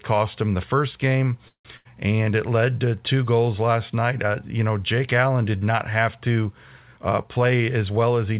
cost them the first game. And it led to two goals last night. Uh, you know, Jake Allen did not have to uh, play as well as he